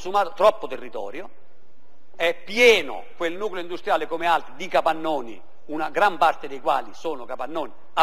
consumato troppo territorio, è pieno quel nucleo industriale come altri di capannoni, una gran parte dei quali sono capannoni